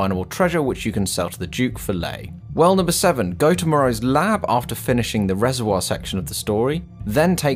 combinable treasure which you can sell to the Duke for lei. Well number 7, go to Moreau's lab after finishing the reservoir section of the story, then take